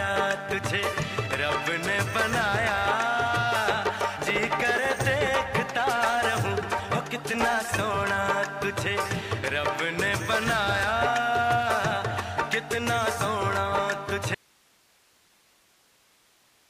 तुझे रब ने बनाया जी कर देखता रहूं ओ कितना सोना तुझे रब ने बनाया कितना सोना तुझे